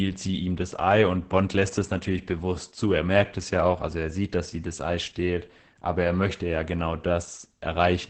sie ihm das Ei und Bond lässt es natürlich bewusst zu. Er merkt es ja auch, also er sieht, dass sie das Ei stehlt, aber er möchte ja genau das erreichen,